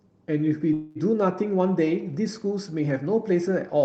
and if we do nothing one day these schools may have no places at all